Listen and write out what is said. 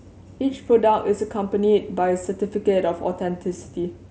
each product is accompanied by a certificate of authenticity